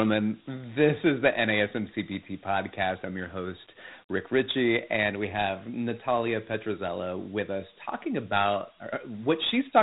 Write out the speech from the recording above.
gentlemen, this is the NASMCPT podcast. I'm your host, Rick Richey, and we have Natalia Petrzela with us talking about er, what she's talked